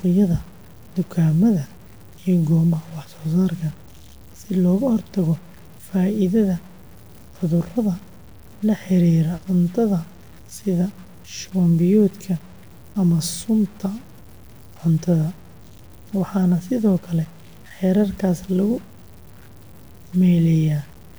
suuqyada, dukaamada, iyo goobaha wax-soo-saarka si looga hortago faafidda cudurrada la xiriira cuntada sida shuban-biyoodka ama sunta cuntada, waxaana sidoo kale xeerarkaas lagu meeleeyaa